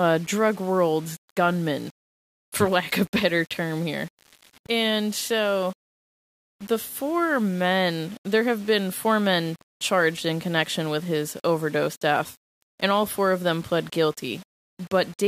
uh, drug world gunman, for lack of better term here. And so the four men, there have been four men charged in connection with his overdose death, and all four of them pled guilty. But